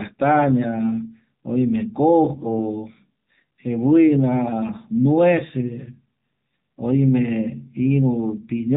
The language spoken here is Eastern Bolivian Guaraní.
castaña oime koko jevuina, nuece oime iru